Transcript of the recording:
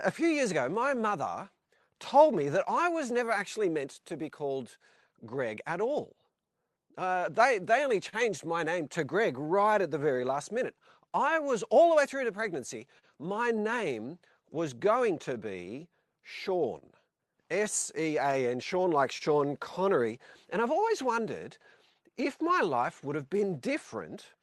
a few years ago, my mother told me that I was never actually meant to be called Greg at all. Uh, they, they only changed my name to Greg right at the very last minute. I was all the way through the pregnancy, my name was going to be Sean. S E A N, Sean like Sean Connery. And I've always wondered if my life would have been different